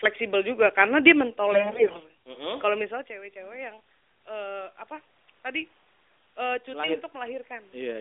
fleksibel juga karena dia mentolerir hmm. kalau misalnya cewek-cewek hmm. yang uh, apa tadi uh, cuti Melahir. untuk melahirkan. Iya,